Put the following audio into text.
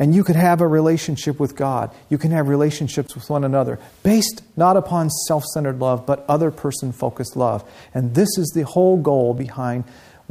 and you could have a relationship with God. You can have relationships with one another based not upon self centered love, but other person focused love. And this is the whole goal behind